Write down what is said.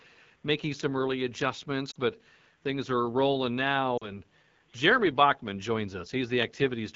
making some early adjustments, but things are rolling now and Jeremy Bachman joins us. He's the activities